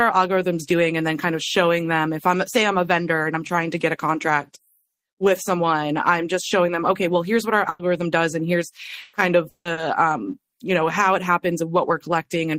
our algorithm's doing and then kind of showing them if i'm say i'm a vendor and i'm trying to get a contract with someone i'm just showing them okay well here's what our algorithm does and here's kind of the um you know how it happens and what we're collecting and